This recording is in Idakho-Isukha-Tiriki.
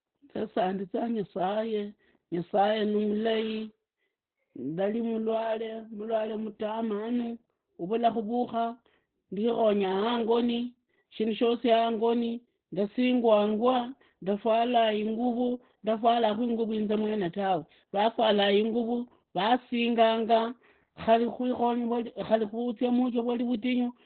Sasa sandiza nyasaye, nyasaye nimulai, ndali mulwale, mulwalwe muramanu uvula kuvuka ndikonyanga hangoni shindu shosi, yaangoni, ndasingwangwa ndafwalwa inguri, ndafwalanga inguvu inze mwene tawe, rafwala, inguvu vasinganga, khari kwikonya na kuzia muchua vwari vadingu,